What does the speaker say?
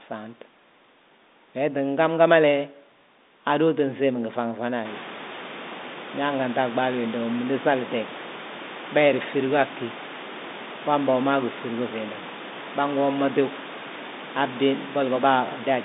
bsaant. Wee ttin gamgamale, handu uu tti siim gifaŋi fana a wi, ñe han ganti a ɓaali wiinda wommu ndi sal teeg. Bayiri firigo aa ggí, wamba wi maa ggí firigo fiinda ma. Bângi wom mo tíw, han bdind, boli mo bâa daaja